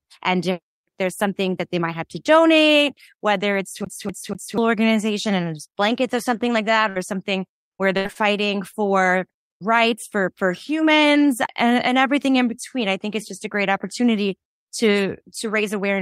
And if there's something that they might have to donate, whether it's to organization and it's blankets or something like that, or something where they're fighting for rights for for humans and, and everything in between. I think it's just a great opportunity to to raise